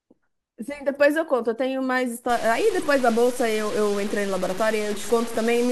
Sim, depois eu conto. Eu tenho mais história. Aí depois da bolsa eu, eu entrei no laboratório e eu te conto também minha